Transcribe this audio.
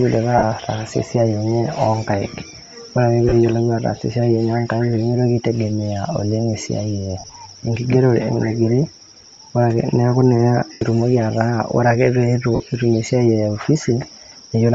metayoloito ataasa esia enye oo nkaik, ore ake peeyiolou ataas esiai enye oo nkaik pee meitoki ategemea esiai nageri neeku naa ore peetum esiai ee CS[Office]CS neyiolo